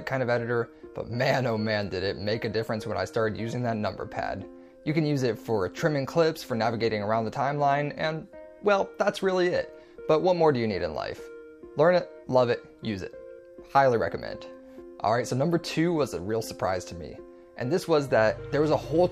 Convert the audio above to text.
kind of editor, but man, oh man, did it make a difference when I started using that number pad. You can use it for trimming clips, for navigating around the timeline, and well, that's really it. But what more do you need in life? Learn it, love it, use it. Highly recommend. All right, so number two was a real surprise to me. And this was that there was a whole